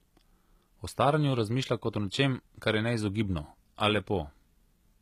O staranju razmišlja kot o nečem, kar je neizogibno, a lepo.